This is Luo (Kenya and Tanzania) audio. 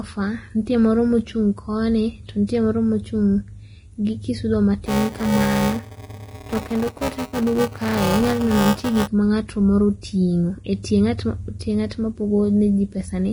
ntie moro mochung konii to ntie moro mochung gi kisudo matin kamano to kendo kwachak waduogo kae wanyalo neno ntie gik mang'at moro oting'o etie ng'at ma tie ng'at mapogoji pesani,